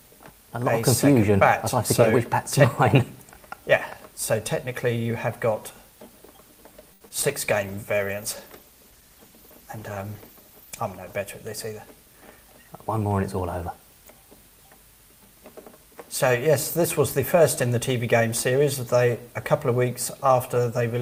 a lot a of confusion. Bat. I'd like to so get which bat's mine. yeah, so technically you have got six game variants. And um, I'm no better at this either. One more and it's all over. So yes, this was the first in the TV game series. They a couple of weeks after they